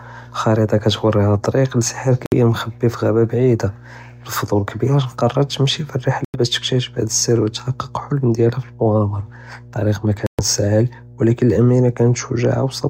אלחריטה كتורי'ה טריק לסהר כביר מכבי פי ג'אבה בעידה, אלפדול אלכביר קררת תמשי פאררחלה באש תكتאשף הז סהר ותחתק אלחلم דיאלה פי אלמג'אמרה, אלטריק מקאנש סאהל ולקין אלאמירה קנת שג'עה וסבורא